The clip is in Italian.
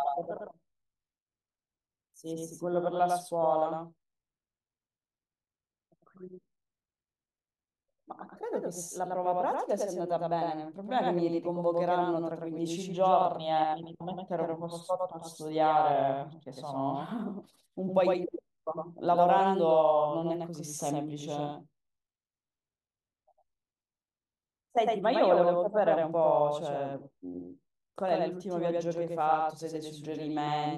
approvata, però sì, sì, quello per la scuola. Quindi- Ma credo che s- la prova pratica sia andata bene, il problema è che mi riconvocheranno tra 15 giorni e mi devo mettere un po' sotto a studiare perché sono un po' in... Lavorando non è così semplice. Senti, ma io volevo sapere un po', cioè, mh, qual è l'ultimo viaggio che hai fatto, se hai dei suggerimenti